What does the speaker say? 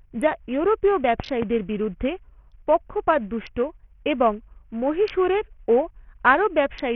যা ইউরোপীয় ব্যবসায়ীদের বিরুদ্ধে পক্ষপাতদুষ্ট এবং মহীশূরের ও আরব ব্যবসায়ীদের